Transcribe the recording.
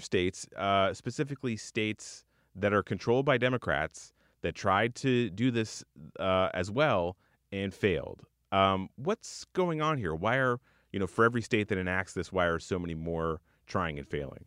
states, uh, specifically states that are controlled by Democrats, that tried to do this uh, as well and failed. Um, what's going on here? Why are, you know, for every state that enacts this, why are so many more trying and failing?